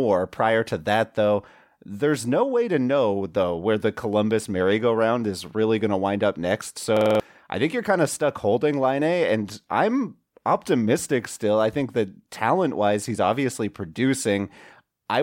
more prior to that, though. There's no way to know though where the Columbus merry-go-round is really going to wind up next. So I think you're kind of stuck holding Laine, and I'm optimistic still. I think that talent-wise, he's obviously producing. I